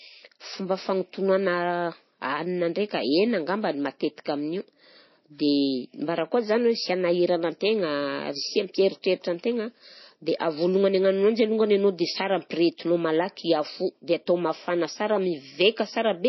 Fomba fanatonoana hanina ndraika hena angamba no matetika amin'io dia mbara koa zany hoe sy hanahirana an-tegna, sy hampieritreritra an-tegna, dia a voalohany hagnano anjy alongany agnao dia sara ampirehetinao malaky afo, dia atao mafana sara, miveka sara be